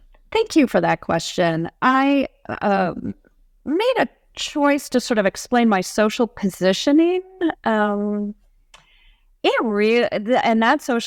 Thank you for that question. I uh, made a choice to sort of explain my social positioning. Um, it really and that social